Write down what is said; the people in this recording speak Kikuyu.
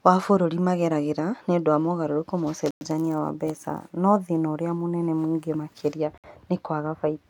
wa bũrũri mageragĩra, nĩũndũ wa mogarũrũku ma ũcenjania wa mbeca, no thĩna ũrĩa mũnene mũingĩ makĩria, nĩkwaga baita